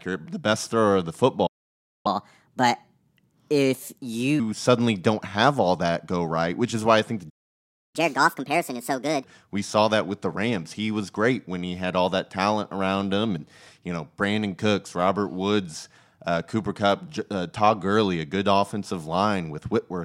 accurate, the best thrower of the football, but if you suddenly don't have all that go right, which is why I think the Jared Goff comparison is so good. We saw that with the Rams. He was great when he had all that talent around him and you know, Brandin Cooks, Robert Woods, uh, Cooper Kupp, uh, Todd Gurley, a good offensive line with Whitworth